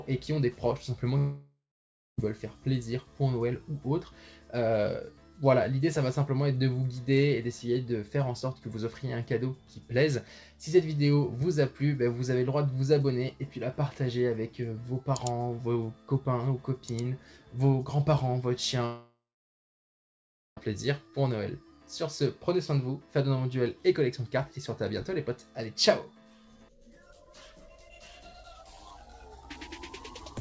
et qui ont des proches tout simplement veulent faire plaisir pour Noël ou autre. Euh, voilà, l'idée ça va simplement être de vous guider et d'essayer de faire en sorte que vous offriez un cadeau qui plaise. Si cette vidéo vous a plu, ben, vous avez le droit de vous abonner et puis la partager avec euh, vos parents, vos copains ou copines, vos grands-parents, votre chien, plaisir pour Noël. Sur ce, prenez soin de vous, faites de nombreux duels et collection de cartes, et surtout à bientôt les potes. Allez, ciao